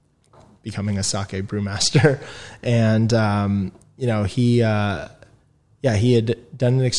becoming a sake brewmaster. And, um, you know, he, uh, yeah, he had done an